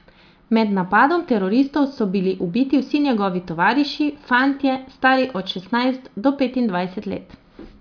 Med napadom teroristov so bili ubiti vsi njegovi tovariši, fantje, stari od šestnajst do petindvajset let.